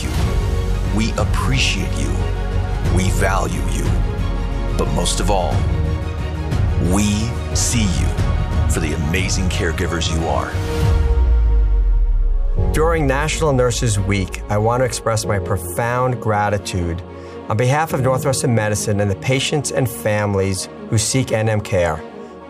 you. We appreciate you. We value you. But most of all, we see you for the amazing caregivers you are. During National Nurses Week, I want to express my profound gratitude on behalf of Northwestern Medicine and the patients and families who seek NM care,